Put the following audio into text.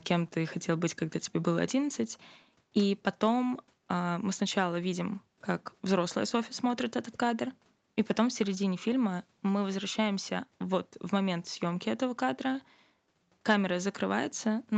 кем ты хотел быть, когда тебе было 11. И потом э, мы сначала видим, как взрослая Софи смотрит этот кадр, и потом в середине фильма мы возвращаемся вот в момент съемки этого кадра, камера закрывается, но